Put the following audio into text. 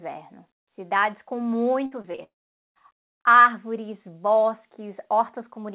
inverno. Cidades com muito verde, árvores, bosques, hortas